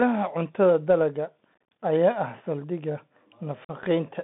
Ilaha Cuntada Dalagga ayaa ah saldhigga nafaqeynta